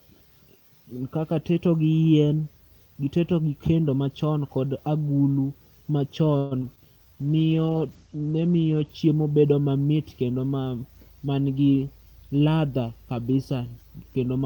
kaka, teto gi yien, gi teto gi kendo machon kod agulu machon, miyo ne miyo chiemo bedo mamit kendo man gi ladha kabisa kendo